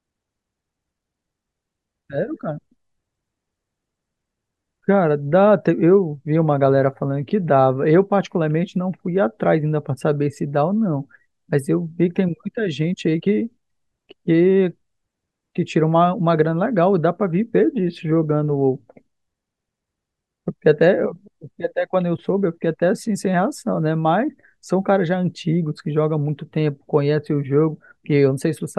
Sério, cara? Cara, dá. te- Eu vi uma galera falando que dava. Eu, particularmente, não fui atrás ainda para saber se dá ou não. Mas eu vi que tem muita gente aí que que, que tira uma, uma grana legal, dá para viver disso jogando WoW. Eu fiquei até, eu fiquei até quando eu soube, eu fiquei até assim sem reação, né? Mas são caras já antigos que jogam há muito tempo, conhecem o jogo, que eu não sei se tu